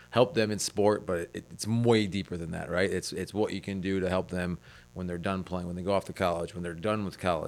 help them in sport, but it, it's way deeper than that, right? It's it's what you can do to help them when they're done playing, when they go off to college, when they're done with college,